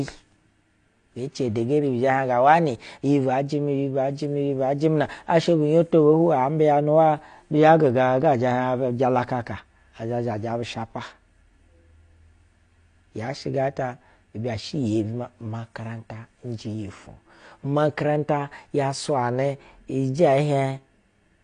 eci edegeri zhɛ hiɛŋ ga wani iyi ba jɛmɛ baa jɛmɛ, iyi boo jɛmɛ, iyi baa jɛmɛ asha bu’ yoto be huwi ambiyanɛ hwai bi zhɛ-agaga ɛzhɛ hiɛŋ abu jalakaka. ɛzhɛ a zhajɛ abu shapa ya shɛ gata izhɛ sha iyi mua nu makarata tu huwo. Umakaranta ya swanɛ ijɛ ɛhiɛŋ